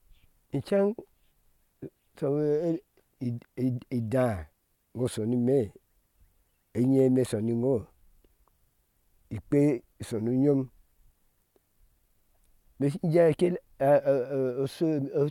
inceŋ e shme ida ŋo shoni ume ennya me shoni iŋo ikpe ishonu uyom me shin jee kil oshu